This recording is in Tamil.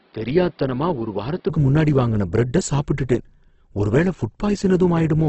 தெரியாத்தனமா ஒரு வாரத்துக்கு முன்னாடி வாங்குன பிரெட்ட சாப்பிட்டுட்டேன், ஒரு வேள ஃபுட் பாய்ஸன் எதுவும் ஆயிடுமோ!